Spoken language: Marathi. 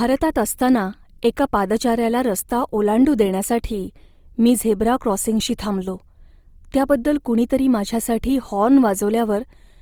भारतात असताना एका पादचाऱ्याला रस्ता ओलांडू देण्यासाठी मी झेब्रा क्रॉसिंगशी थांबलो, त्याबद्दल कुणीतरी माझ्यासाठी हॉर्न वाजवल्यावर